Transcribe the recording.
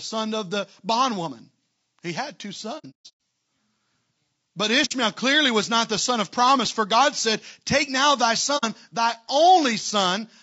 son of the bondwoman. He had two sons. But Ishmael clearly was not the son of promise, for God said, Take now thy son, thy only son,